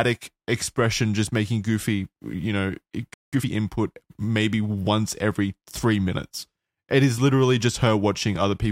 expression, just making goofy, you know, goofy input maybe once every three minutes. It is literally just her watching other people's